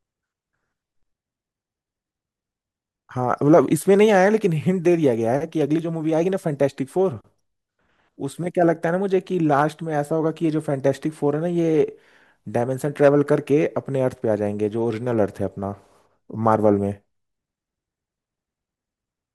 हाँ मतलब इसमें नहीं आया लेकिन हिंट दे दिया गया है कि अगली जो मूवी आएगी ना फैंटेस्टिक फोर उसमें क्या लगता है ना मुझे कि लास्ट में ऐसा होगा कि ये जो फैंटेस्टिक फोर है ना ये डायमेंशन ट्रेवल करके अपने अर्थ पे आ जाएंगे जो ओरिजिनल अर्थ है अपना मार्वल में नहीं